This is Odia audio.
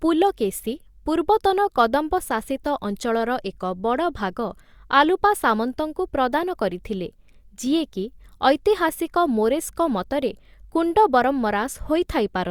'ପୁଲକେଶୀ' ପୂର୍ବତନ କଦମ୍ବ ଶାସିତ ଅଞ୍ଚଳର ଏକ ବଡ଼ ଭାଗ ଆଲୁପା ସାମନ୍ତଙ୍କୁ ପ୍ରଦାନ କରିଥିଲେ, ଯିଏକି ଐତିହାସିକ ମୋରେସ୍‌ଙ୍କ ମତରେ, କୁଣ୍ଡବରମ୍ମରାସ ହୋଇଥାଇପାରନ୍ତି